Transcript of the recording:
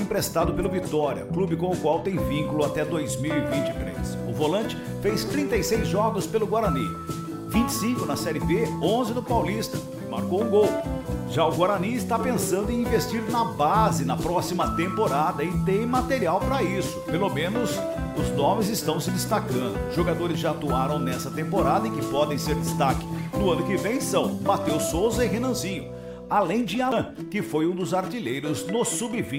emprestado pelo Vitória, clube com o qual tem vínculo até 2023. O volante fez 36 jogos pelo Guarani, 25 na Série B, 11 no Paulista, marcou um gol. Já o Guarani está pensando em investir na base na próxima temporada e tem material para isso. Pelo menos os nomes estão se destacando. Jogadores já atuaram nessa temporada e que podem ser destaque no ano que vem são Matheus Souza e Renanzinho, além de Alain, que foi um dos artilheiros no sub-20